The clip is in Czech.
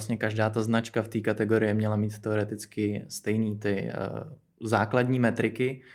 vlastně každá ta značka v té kategorii měla mít teoreticky stejný ty eh, základní metriky,